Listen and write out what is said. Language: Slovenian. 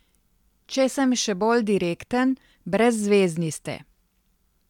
Če sem še bolj direkten, brezzvezni ste.